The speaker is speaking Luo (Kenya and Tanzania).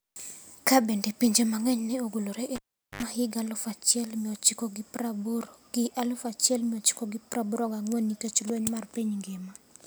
ka bende pinje ma ngeny ne ogolore ma higa 1980 gi 1984 nikech lweny mar piny ngima.